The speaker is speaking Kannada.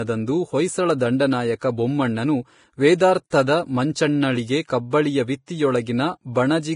ದಿನದಂದು ಹೊಯ್ಸಳ ದಂಡನಾಯಕ ಬೊಮ್ಮಣ್ಣನು ವೇದಾರ್ತ್ತದ ಮಂಚಂಣ್ನಳಿಗೆ ಕಬ್ಬಳಿಯ ವಿತ್ತಿಯೊಳಗಿನ